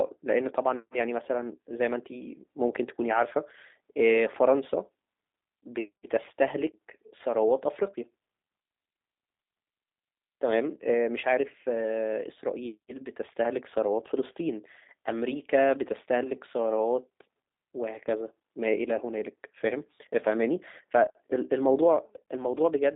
لان طبعا يعني مثلا زي ما انت ممكن تكوني عارفة آه فرنسا بتستهلك ثروات افريقيا تمام آه، مش عارف آه، إسرائيل بتستهلك ثروات فلسطين أمريكا بتستهلك ثروات وهكذا ما إلى هنالك فاهم آه، فاهماني فالموضوع الموضوع بجد